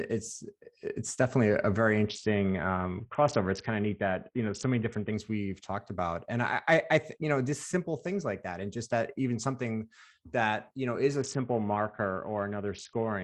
it's it's definitely a, very interesting um, crossover. It's kind of neat that you know so many different things we've talked about, and I I, I th- you know just simple things like that, and just that even something that you know is a simple marker or another scoring